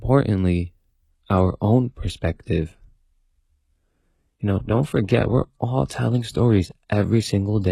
importantly, our own perspective. You know, don't forget, we're all telling stories every single day